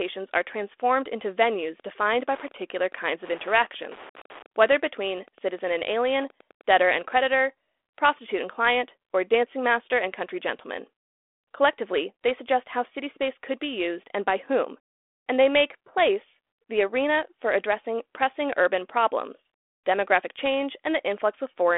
locations are transformed into venues defined by particular kinds of interactions, whether between citizen and alien, debtor and creditor, prostitute and client, or dancing master and country gentleman. Collectively, they suggest how city space could be used and by whom, and they make place the arena for addressing pressing urban problems, demographic change, and the influx of foreigners